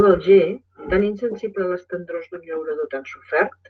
d'Alger, tan insensible a les tendrors d'un llaurador tan sofert,